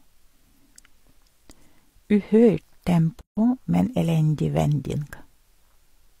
Uhøyrt tempo, men elendig vending.